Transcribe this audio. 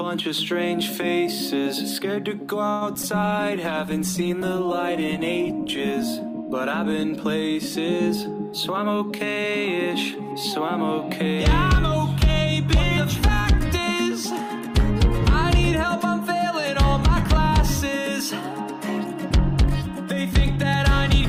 bunch of strange faces. Scared to go outside, haven't seen the light in ages. But I've been places, so I'm okay ish. So I'm okay. Yeah, I'm okay, bitch.